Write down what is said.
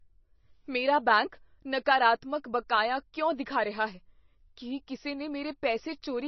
ਮੇਰਾ ਬੈਂਕ ਨਕਾਰਤਮਕ ਬਕਾਇਆ ਕਿਉਂ ਦਿਖਾ ਰਿਹਾ ਹੈ? ਕੀ ਕਿਸੇ ਨੇ ਮੇਰੇ ਪੈਸੇ ਚੋਰੀ